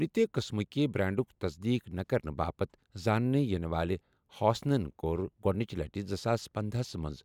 تہٕ قٕسمٕکہٕ برانڈُک تصدیق نہٕ کرنہٕ باپتھ زاننہٕ یٕنہٕ وٲلہٕ ہاسنن کور گوٚڈنٕچہِ لٕٹہِ زٕساس پندہَ ہَس